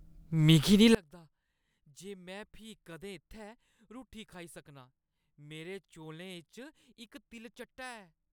मिगी नेईं लगदा जे में फ्ही कदें इत्थै रुट्टी खाई सकनां, मेरे चौलें च इक तिलचट्टा ऐ।